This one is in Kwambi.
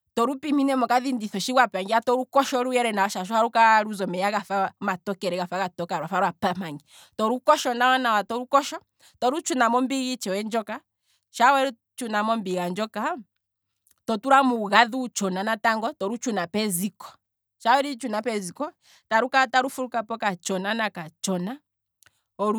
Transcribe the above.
Tolu pimpile mokadhinditho shi lwapya nawa ngiya tolu kosho nawa shaashi ohalu kala aluzi omeya omatokele gafa gapama ngiya lwafa lwapama, tolu kosho nawa nawa, tolu tshuna mombiga itshewe moka, shaa welu tshuna mombiga ndjoka, to tulamo uugadhi uutshona natango tolu tshuna peziko, shaa welu tshuna peziko, talu kala talu fuluka katshona nakatshona,